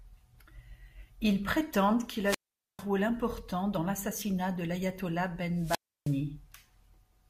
Ils prétendent qu’il rôle important dans l’assassinat de l’ayatollah Behbahani.